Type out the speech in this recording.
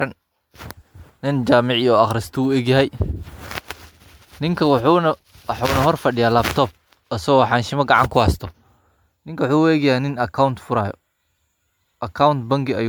nin jamici o akhristay u egyahay ninka wuxuna horfadiya Labtop aso xanshima gacanta kuhasyto ninka wuxu u egyahay nin account furayo, Account bangi ayu